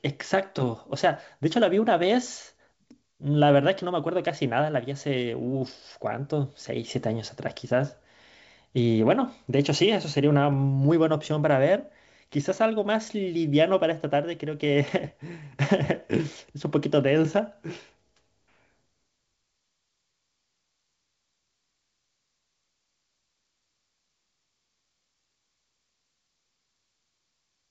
exacto. O sea, de hecho la vi una vez, la verdad es que no me acuerdo casi nada, la vi hace, uff, ¿cuánto? Seis, siete años atrás quizás. Y bueno, de hecho sí, eso sería una muy buena opción para ver. Quizás algo más liviano para esta tarde, creo que es un poquito densa.